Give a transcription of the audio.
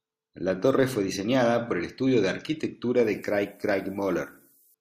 La torre fue diseñada por el estudio de arquitectura de Craig Craig Moller.